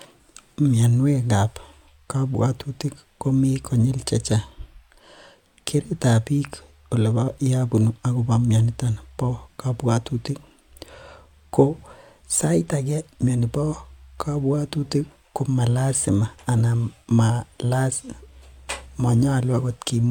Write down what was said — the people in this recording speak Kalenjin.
Mianiuekab kabuatutik komi konyil chechang. Keretab bik akobo mianitan ko saait age miani bo kabuatutik ih ko malazima ko manyalu akoth kimuut